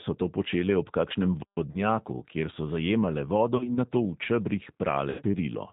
so to počele ob kakšnem vodnjaku, kjer so zajemale vodo nato v čebrih prale perilo.